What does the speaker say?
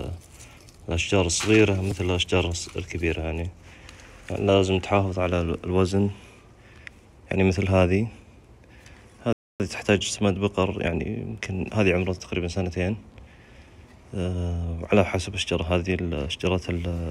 الأشجار الصغيرة مثل الأشجار الكبيرة يعني لازم تحافظ على الوزن يعني مثل هذه هذه تحتاج سماد بقر يعني يمكن هذه عمرها تقريبا سنتين آه، على حسب اشترى هذه اشترت